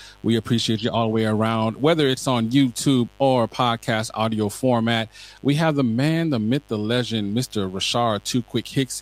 We appreciate you all the way around, whether it's on YouTube or podcast audio format. We have the man, the myth, the legend, Mr. Rashard Two Quick Hicks